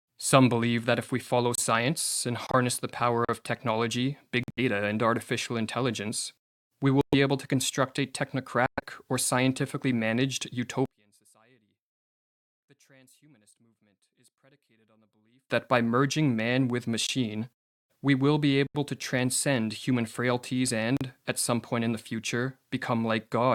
Some believe that if we follow science and harness the power of technology, big data, and artificial intelligence, we will be able to construct a technocratic or scientifically managed utopian society. The transhumanist movement is predicated on the belief that by merging man with machine, we will be able to transcend human frailties and, at some point in the future, become like